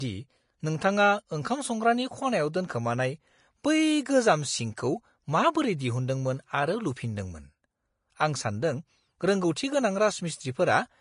दि नोंथाङा ओंखाम संग्रानि खनायाव दोनखोमानाय बै गोजाम सिंकखौ माबोरै दिहुनदोंमोन आरो लुफिनदोंमोन। आं सान्दों रोंगौथिगोनां राजमिस्त्रीफोरा